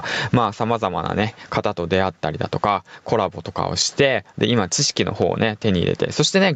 まあ様々なね、方と出会ったりだとか、コラボとかをして、で、今知識の方をね、手に入れて、そしてね、